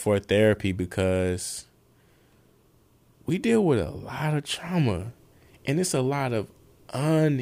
for therapy because we deal with a lot of trauma, and it's a lot of